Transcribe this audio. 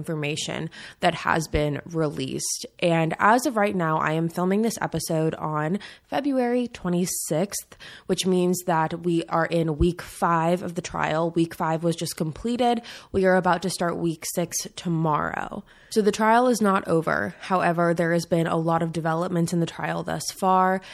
information that has been released. And as of right now, I am filming this episode on February 26th, which means that we are in week five of the trial. Week five was just completed. We are about to start week six tomorrow. So the trial is not over. However, there has been a lot of developments in the trial thus far,